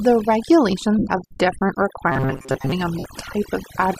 The regulations have different requirements depending on what type of